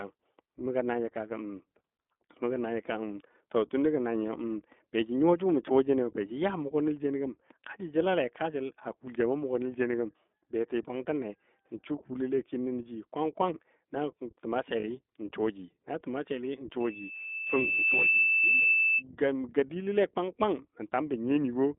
kang, mə gənanyo ka gə mh mə gənanyo ka gə mh to tunda gənanyoyi be ji nyuwa jʊ mə suwa jeni bejə ya a mʊgɔ nəl jenɔ gəm kajə jəla kajəl a kul jem a mʊgɔ nəl jeno gəm beti bwangtənne nə su kuulo le kin nənɔ ji kwang kwang na təma shelli n suwaji, fəng n suwaji mə ga dilole kwang kwang mə tambɔ nyiyo mi wo